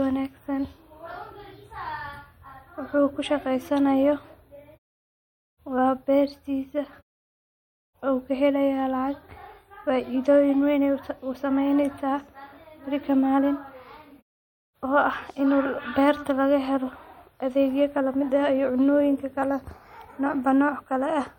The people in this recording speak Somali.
wanagsan, wuxuu kushaqeysanayo waa bertisa u kahelaya lacag faidhoyin weyn ayey u sameynesa, ninka malin oo ah in berta laga helo adhegya kala miid ah iyo cunoyin nocba noc eh.